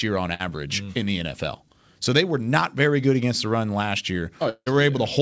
year on average mm. in the NFL. So they were not very good against the run last year, oh, were able yeah. to